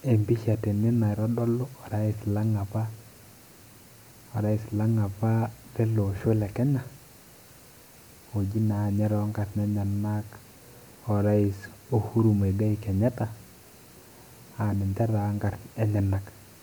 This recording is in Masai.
empisa tene naitodolu orais lang apa leloosho lekenya oji na tonkarn enyenak orais uhuru muigai kenyatta na ninche na nkarn enyenak